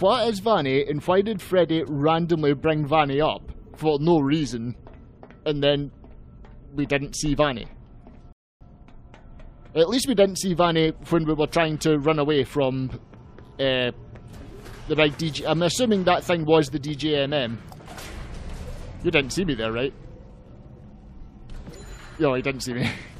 what is Vanny and why did Freddy randomly bring Vanny up for no reason and then we didn't see Vanny? At least we didn't see Vanny when we were trying to run away from uh, the big DJ. I'm assuming that thing was the DJMM. You didn't see me there, right? No, he didn't see me.